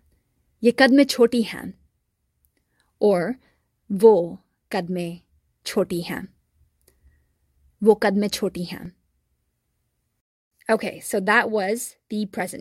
ये Ye में choti हैं Or wo कद choti छोटी Wo वो choti में Okay, so that was the present